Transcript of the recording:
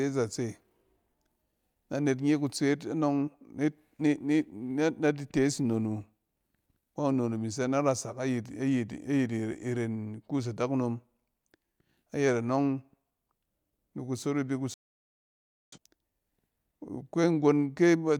azatse, na net nye kutset anↄng vit nɛ-na di tees nnon wu nↄng nnon wu da sɛ na rasak ayit ir-iren ikuus adakunom. Ayɛt anↄng ni kusot e bi ku sot Akweng nngon ke ba